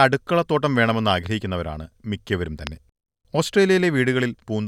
അടുക്കളത്തോട്ടം വേണമെന്ന് ആഗ്രഹിക്കുന്നവരാണ് മിക്കവരും തന്നെ ഓസ്ട്രേലിയയിലെ വീടുകളിൽ